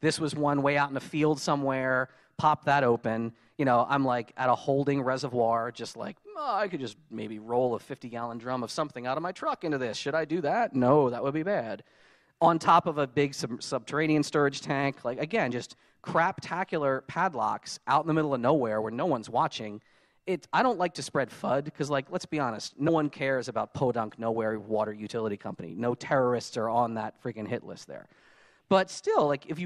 This was one way out in the field somewhere. Pop that open. You know, I'm like at a holding reservoir, just like, oh, I could just maybe roll a 50 gallon drum of something out of my truck into this. Should I do that? No, that would be bad. On top of a big sub- subterranean storage tank. Like, again, just craptacular padlocks out in the middle of nowhere where no one's watching. It, I don't like to spread FUD because, like, let's be honest, no one cares about Podunk Nowhere Water Utility Company. No terrorists are on that freaking hit list there. But still, like, if you